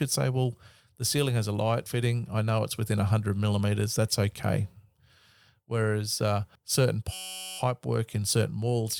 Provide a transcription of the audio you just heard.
could say, well, the ceiling has a light fitting. I know it's within 100 millimeters. That's okay. Whereas uh, certain pipe work in certain walls,